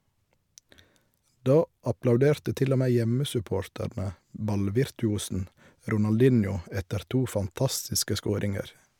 Da applauderte til og med hjemmesupporterne ballvirtuosen Ronaldinho etter to fantastiske scoringer.